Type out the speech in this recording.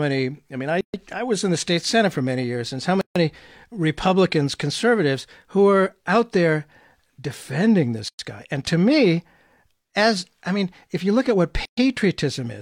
many, I mean, I, I was in the state Senate for many years, and how many Republicans, conservatives who are out there defending this guy. And to me, as I mean, if you look at what patriotism is,